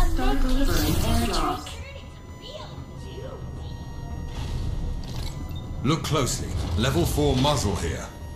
Look closely. Level 4 muzzle here.